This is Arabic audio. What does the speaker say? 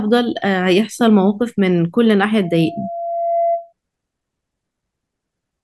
هفضل آه، هيحصل مواقف من كل ناحيه تضايقني